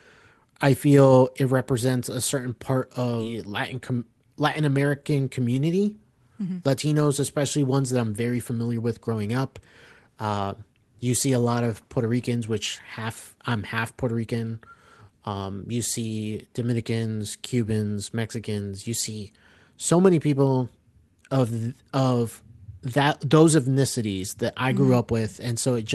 I feel it represents a certain part of Latin com- Latin American community, mm-hmm. Latinos, especially ones that I'm very familiar with growing up. Uh, you see a lot of Puerto Ricans, which half I'm half Puerto Rican. Um, you see Dominicans, Cubans, Mexicans. You see so many people of of that those ethnicities that I grew mm-hmm. up with, and so it